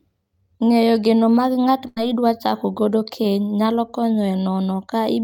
Ng'eyo geno mag ng'at ma idwa chako godo keny nyalo konyo enono ka